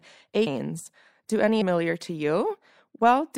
aches, pains. Do any familiar to you? Well,